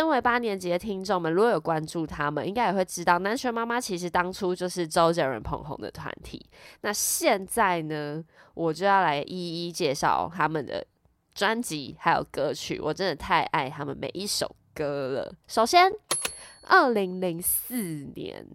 为八年级的听众们，如果有关注他们，应该也会知道，南拳妈妈其实当初就是周杰伦捧红的团体。那现在呢，我就要来一一介绍他们的专辑还有歌曲。我真的太爱他们每一首歌了。首先，二零零四年。